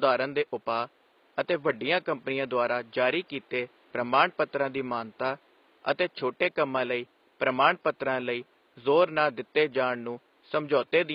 ਸੁਧਾਰਨ ਦੇ ਉਪਾਅ ਅਤੇ ਵੱਡੀਆਂ ਕੰਪਨੀਆਂ ਦੁਆਰਾ ਜਾਰੀ ਕੀਤੇ ਪ੍ਰਮਾਣ ਪੱਤਰਾਂ ਦੀ ਮਾਨਤਾ ਅਤੇ ਛੋਟੇ ਕੰਮਾਂ ਲਈ ਪ੍ਰਮਾਣ ਪੱਤਰਾਂ ਲਈ ਜ਼ੋਰ ਨਾ ਦਿੱਤੇ ਜਾਣ ਨੂੰ ਸਮਝੌਤੇ ਦੀਆਂ